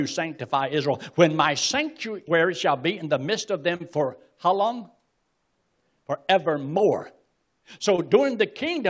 sanctify Israel, when my sanctuary shall be in the midst of them for how long? Forevermore. So during the kingdom,